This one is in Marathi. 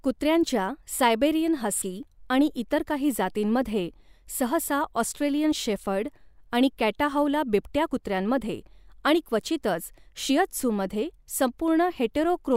कुत्र्यांच्या सायबेरियन हस्की आणि इतर काही जातींमध्ये, सहसा ऑस्ट्रेलियन शेफर्ड आणि कॅटाहौला बिबट्या कुत्र्यांमध्ये आणि क्वचितच शिहत्झूमध्ये संपूर्ण हेटेरोक्रोमिया